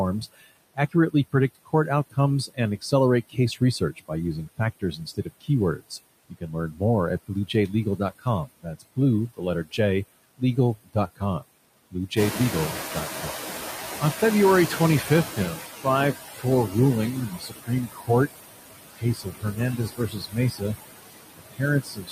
accurately predict court outcomes and accelerate case research by using factors instead of keywords. You can learn more at bluejlegal.com. That's blue, the letter J, legal.com. bluejlegal.com. On February 25th, in a 5 4 ruling in the Supreme Court in the case of Hernandez versus Mesa, the parents of Sergio